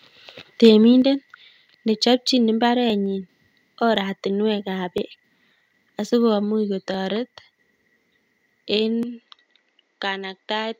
Temindet nechopchin mbaretnyi oratunwek ap peek asikomuch kotoret eng' kanaktaet